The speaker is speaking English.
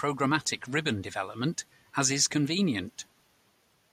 programmatic ribbon development as is convenient.